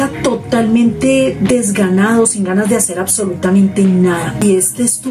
totalmente desganado, sin ganas de hacer absolutamente nada. Y este es tu